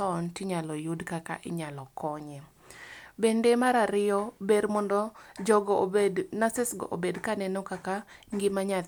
machon tinyalo yud kaka inyalo konye. Bende mar ariyo ber mondo jogo obed nurses go bed ka neno kaka ngima nyathi